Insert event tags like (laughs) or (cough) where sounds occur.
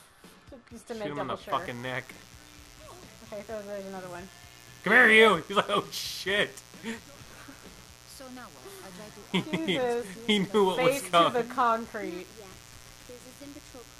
just to Shoot make him in the sure. fucking neck. Okay, so there's another one. Come here, you! He's like, oh shit! (laughs) So now what? I tried to. (laughs) Jesus. he knew what Face was coming. to the concrete.